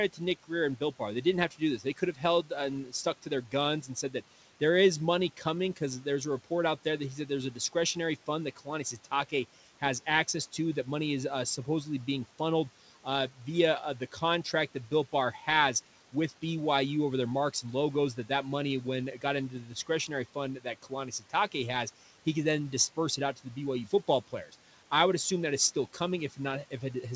to Nick Greer and Built Bar. They didn't have to do this. They could have held and stuck to their guns and said that there is money coming because there's a report out there that he said there's a discretionary fund that Kalani Sitake has access to that money is uh, supposedly being funneled uh, via uh, the contract that Built Bar has with BYU over their marks and logos. That that money, when it got into the discretionary fund that Kalani Sitake has, he could then disperse it out to the BYU football players. I would assume that is still coming if not if it has